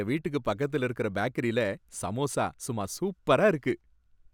வீட்டுக்கு பக்கத்துல இருக்கிற பேக்கரில சமோசா சும்மா சூப்பரா இருக்கு.